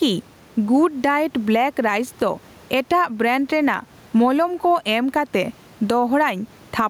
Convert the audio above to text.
ᱠᱤ ᱜᱩᱰᱰᱟᱭᱮᱴ ᱦᱮᱸᱫᱮ ᱪᱟᱣᱞᱮ ᱫᱚ ᱮᱴᱟᱜ ᱵᱨᱮᱱᱰ ᱨᱮᱱᱟᱜ ᱢᱚᱞᱚᱢ ᱠᱚ ᱮᱢᱠᱟᱛᱮ ᱫᱚᱲᱦᱟᱧ